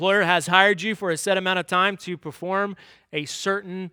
employer has hired you for a set amount of time to perform a certain